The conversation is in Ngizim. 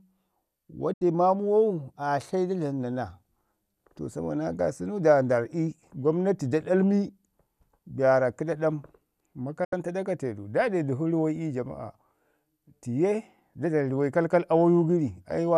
wate maamu wau aa tlauyi da dlami nana?. To sabo naa kaasənu da nda rrə'i, gwamnati da ɗalmi be waarra kə ɗaɗam. Makarranta da kate du daa de dəvu ruwai i jamaa tiye da dlam ruwai kalkal awayu gəri. AI wa